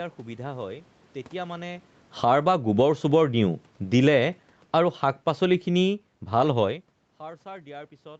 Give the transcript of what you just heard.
দিয়াৰ সুবিধা হয় তেতিয়া মানে সাৰ বা গোবৰ-চোবৰ দিওঁ দিলে আৰু শাক-পাচলিখিনি ভাল হয় সাৰ-চাৰ দিয়াৰ